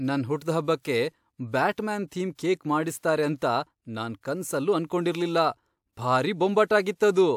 ನನ್ ಹುಟ್ದ್ಹಬ್ಬಕ್ಕೆ Batman theme cake ಮಾಡಿಸ್ತಾರೆ ಅಂತ ನಾನ್ ಕನ್ಸಲ್ಲೂ ಅನ್ಕೊಂಡಿರ್ಲಿಲ್ಲ, ಭಾರೀ ಬೊಂಬಾಟಾಗಿತ್ತದು!